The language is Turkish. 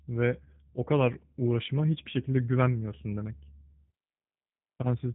ve o kadar uğraşıma hiçbir şekilde güvenmiyorsun demek. Ben sizi